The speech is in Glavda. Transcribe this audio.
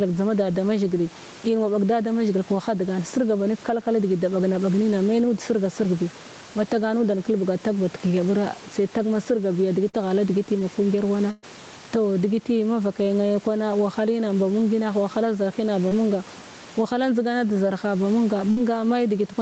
tha kadmaza da da mazhigil in wa bag da da mazhigil kawaha degan kalkala degs na bag nina sirga banin kalkala degi da bag na bag nina me nud desirge sirg bi matagan nudan kaladga taa bad kethebira sai tag ma sirga biya degit degiti ma ghala degiti ma kungyar wana toh degiti mavakai ne kwana wahalina ba mungina wahala zarhina ba munga wahala njdigana dazarha ba munga munga ma’i degit